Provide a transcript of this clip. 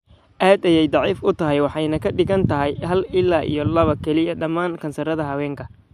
Aad ayey dhif u tahay waxayna ka dhigan tahay hal ila iyo lawa kaliya dhammaan kansarrada haweenka.